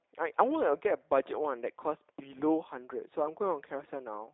like I want to get a budget one that cost below hundred so I'm go to Carousell now